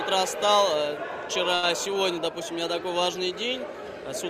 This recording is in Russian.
утра встал, вчера, сегодня, допустим, у меня такой важный день. С